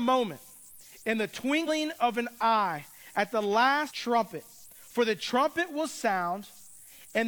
moment, in the twinkling of an eye, at the last trumpet. For the trumpet will sound, and